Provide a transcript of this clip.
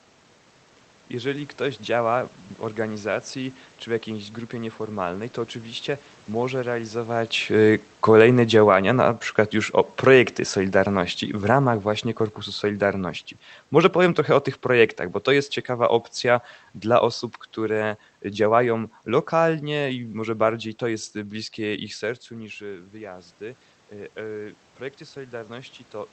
Jeżeli ktoś działa w organizacji czy w jakiejś grupie nieformalnej, to oczywiście może realizować y, kolejne działania, na przykład już o projekty Solidarności w ramach właśnie Korpusu Solidarności. Może powiem trochę o tych projektach, bo to jest ciekawa opcja dla osób, które działają lokalnie i może bardziej to jest bliskie ich sercu niż wyjazdy. Y, y, projekty Solidarności to